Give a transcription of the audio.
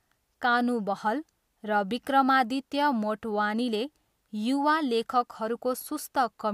कानू बहल र विक्रमादित्य मोटवानीले युवा लेखकहरूको सुस्त